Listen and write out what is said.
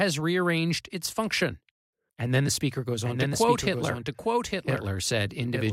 has rearranged its function. And then the speaker goes on to quote Hitler. Hitler said individual